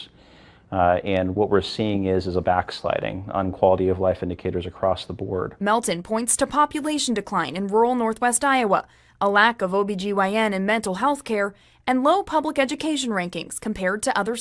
Uh, and what we're seeing is is a backsliding on quality of life indicators across the board. Melton points to population decline in rural northwest Iowa, a lack of OBGYN and mental health care, and low public education rankings compared to other